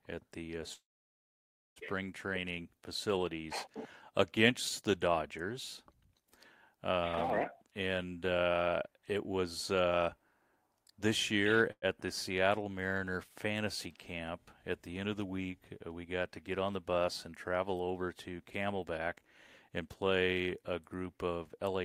at the uh, spring training facilities against the Dodgers. Uh, And uh, it was uh, this year at the Seattle Mariner Fantasy Camp. At the end of the week, uh, we got to get on the bus and travel over to Camelback and play a group of LA